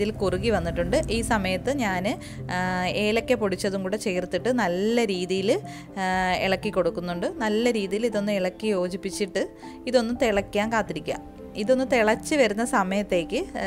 രീതിയിൽ കുറുകി വന്നിട്ടുണ്ട് ഈ സമയത്ത് ഞാൻ ഏലക്ക പൊടിച്ചതും കൂടെ ചേർത്തിട്ട് നല്ല രീതിയിൽ ഇളക്കി കൊടുക്കുന്നുണ്ട് നല്ല രീതിയിൽ ഇതൊന്ന് ഇളക്കി യോജിപ്പിച്ചിട്ട് ഇതൊന്ന് തിളയ്ക്കാൻ കാത്തിരിക്കുക ഇതൊന്ന് തിളച്ച് വരുന്ന സമയത്തേക്ക്